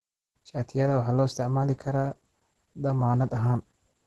Shatiyada waxaa loo isticmaali karaa dammaanad ahaan.